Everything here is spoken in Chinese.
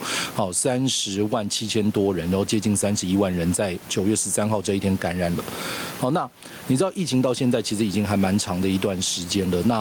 好三十万七千多人，然后接近三十一万人在九月十三号这一天感染了。好，那你知道疫情到现在其实已经还蛮长的一段时间了。那